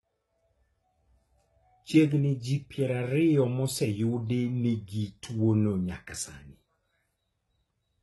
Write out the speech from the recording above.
Chiegni ji piero ario moseyudi ni nigi tuo no nyaka sani .